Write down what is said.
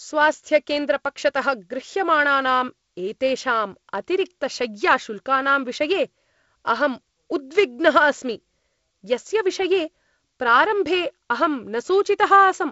स्वास्थ्यकेन्द्रपक्षतः गृह्यमाणानाम् एतेषाम् अतिरिक्तशय्याशुल्कानां विषये अहं उद्विग्नः अस्मि, यस्य विषये प्रारम्भे अहं न सूचितः आसम्।